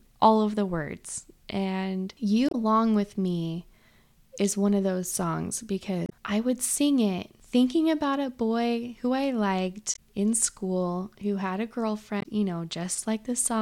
all of the words. And You Belong With Me is one of those songs because I would sing it thinking about a boy who I liked in school who had a girlfriend, you know, just like the song